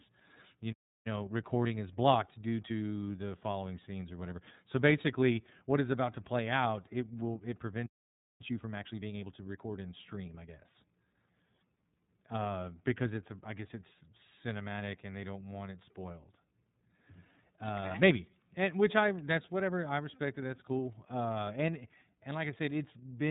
you know, recording is blocked due to the following scenes or whatever. So basically, what is about to play out, it will it prevents you from actually being able to record and stream, I guess uh, because it's a, I guess it's cinematic and they don't want it spoiled. Uh, okay. Uh, maybe, and which I that's whatever I respected. That's cool. Uh, and and like I said, it's been